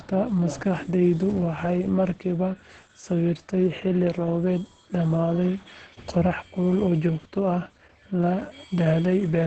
maskaxdaydu waxay markiiba sawiraysaa xilli roobaad dhammaaday, qorrax kulul oo joogto ahna la daalay